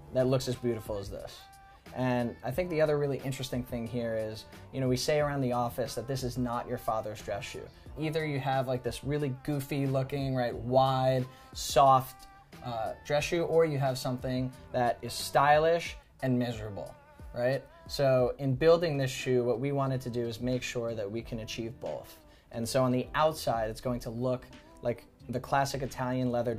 that looks as beautiful as this. And I think the other really interesting thing here is, you know, we say around the office that this is not your father's dress shoe. Either you have like this really goofy looking, right, wide, soft uh, dress shoe or you have something that is stylish and miserable, right? So in building this shoe, what we wanted to do is make sure that we can achieve both. And so on the outside, it's going to look like the classic Italian leather